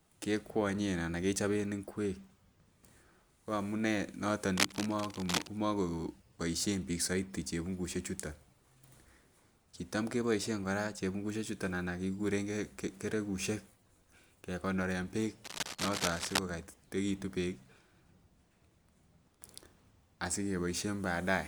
kekwonyen anan kechopen ingwek ko amunee noton nii komoko komokoboishen bik souti chepungushek chuton. Kitam keboishen Koraa chepungushek chuton anan kikuren gee keregushek kekonoren beek noton asikokoyitekitun beek asikeboishen badye.